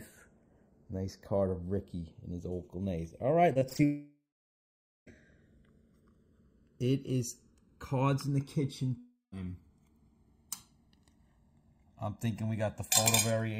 nice, nice card of Rickey in his Oakland A's. All right, let's see It is cards in the kitchen time. I'm thinking we got the photo